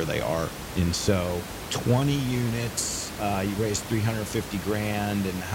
they are. And so 20 units, uh, you raised 350 grand, and how